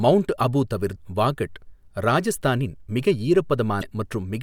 mount Abu தவிர்த்து, வாகட் ராஜஸ்தானின் மிக ஈரப்பதமான மற்றும் மிக